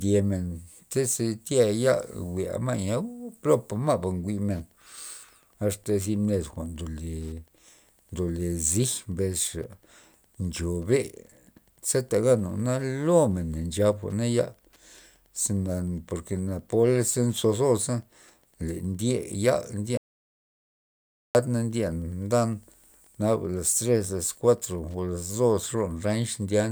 ndyemen ze tya yal jwi'ma uuu plopa ma' njwi'men asta zi med jwa'n ndole ndole zij mbes xa nxo be ze tagan jwa'na lomen na nchan na yal ze na por na pola ze nzo zosa le ndye yal ndyen mandadna ndyen ndan naba las tres las kuatro ngo laz dos nrion ranch ndyana